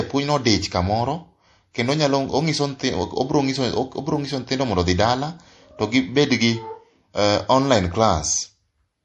japuonj ne odich kamoro to koro obiro nyiso nyithindo mondo odhi dala to koro obiro bedo gi online class.